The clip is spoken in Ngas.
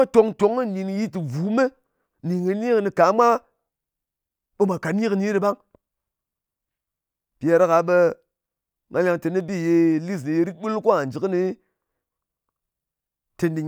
tong-tong nɗin yɨt vumɨ nɗin kɨ ni kɨnɨ ka ma, ɓe mwà kàt ni kɨni ɗɨ. Mpì ɗa ɗak-a ɓe lis ne ye rit ɓul kwà jɨ kɨni, tè, nɗin